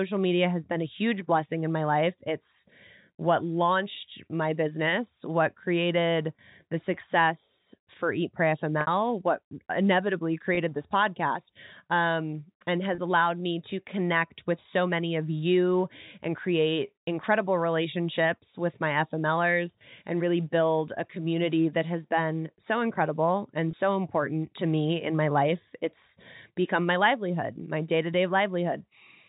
media has been a huge blessing in my life. It's what launched my business, what created the success for Eat Pray FML, what inevitably created this podcast, um, and has allowed me to connect with so many of you and create incredible relationships with my FMLers and really build a community that has been so incredible and so important to me in my life. It's become my livelihood, my day to day livelihood.